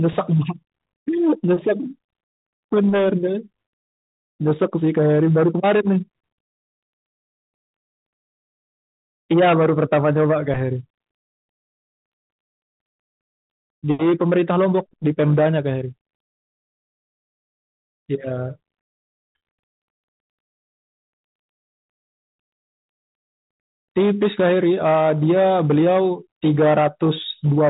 Nyesek banget. Nyesek bener deh. Nyesek sih Kak Heri. Baru kemarin nih. Iya baru pertama coba Kak Heri. di pemerintah Lombok di Pemdanya Kak Heri. Ya, tipis Kak Heri. Eh, dia beliau tiga ratus dua